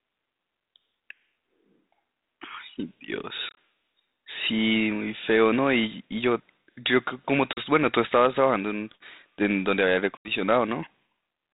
Ay, Dios. Sí, muy feo, ¿no? Y, y yo, yo, c- como tú, es- bueno, tú estabas trabajando en, en donde había aire acondicionado, ¿no?